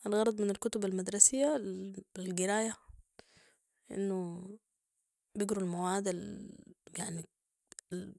الغرض من الكتب المدرسية القراية أنو بيقروا المواد يعني